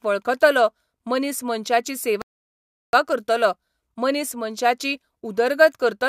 वळखतलो मनीस मनशाची सेवा करतलो मनीस मनशाची उदरगत करतलो